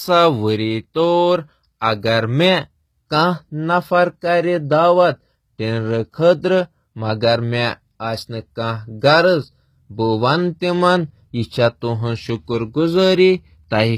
تصور کٔرِو، اگر کانٛہہ مےٚ ڈِنر خٲطرٕ دعوت دِوان مگر تُہۍ چھِو نہٕ گژھُن یژھان۔ بہٕ وَنَس تِمَن شُکریہ زِ تۄہہِ